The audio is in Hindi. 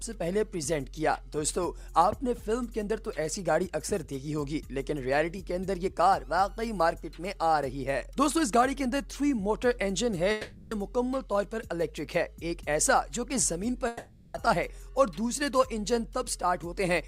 पहले प्रेजेंट किया दोस्तों आपने फिल्म के अंदर तो ऐसी गाड़ी अक्सर देखी होगी लेकिन रियलिटी के अंदर ये कार वाकई मार्केट में आ रही है दोस्तों इस गाड़ी के अंदर थ्री मोटर इंजन है मुकम्मल तौर पर इलेक्ट्रिक है एक ऐसा जो की जमीन पर चलाता है और दूसरे दो इंजन तब स्टार्ट होते हैं